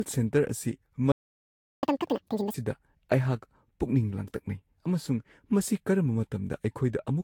centre ꯑꯁꯤ ꯃꯇꯝ ꯀꯛꯇꯅ ꯊꯤꯡꯖꯤꯟꯕꯁꯤꯗ ꯑꯩꯍꯥꯛ ꯄꯨꯛꯅꯤꯡ ꯂꯥꯡꯇꯛꯅꯩ ꯑꯃꯁꯨꯡ ꯃꯁꯤ ꯀꯔꯝꯕ ꯃꯇꯝꯗ ꯑꯩꯈꯣꯏꯗ ꯑꯃꯨꯛ